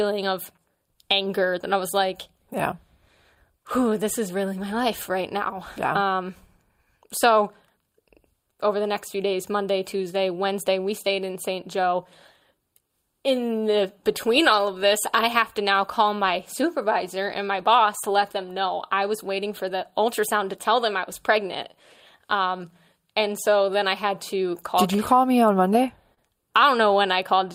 feeling of anger that I was like, yeah, whew, this is really my life right now. Yeah. Um, so over the next few days, Monday, Tuesday, Wednesday, we stayed in St. Joe. In the between all of this, I have to now call my supervisor and my boss to let them know I was waiting for the ultrasound to tell them I was pregnant. Um, and so then I had to call. Did you call me on Monday? I don't know when I called